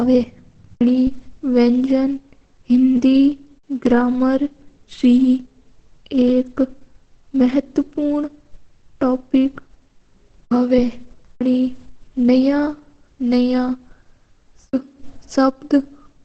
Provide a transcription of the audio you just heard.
ह विन्ज़न हिंदी गरम्र रे जड़ होवा हा। विन्ज़न नु अलग-अलग जगा सब्द